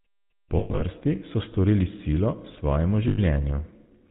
Po vrsti so storili silo svojemu življenju.